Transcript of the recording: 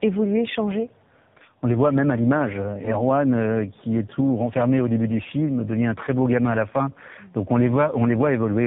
évoluer, changer on les voit même à l'image. Erwan, euh, qui est tout renfermé au début du film, devient un très beau gamin à la fin. Donc on les voit, on les voit évoluer